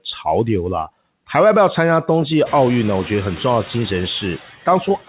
潮流了。海外要参加冬季奥运呢，我觉得很重要的精神是，当初